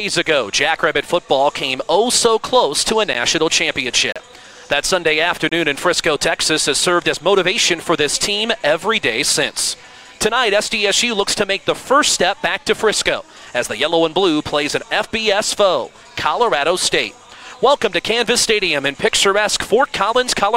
days ago, Jackrabbit football came oh so close to a national championship. That Sunday afternoon in Frisco, Texas has served as motivation for this team every day since. Tonight, SDSU looks to make the first step back to Frisco as the Yellow and Blue plays an FBS foe, Colorado State. Welcome to Canvas Stadium in picturesque Fort Collins,